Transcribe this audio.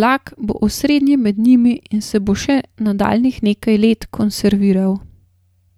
Deblak bo osrednji med njimi in se bo še nadaljnjih nekaj let konserviral.